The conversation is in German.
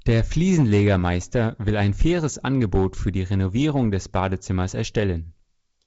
Der Fliesenlegermeister will ein faires Angebot für die Renovierung des Badezimmers erstellen.